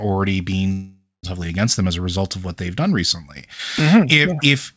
already being heavily against them as a result of what they've done recently. Mm-hmm, if yeah. if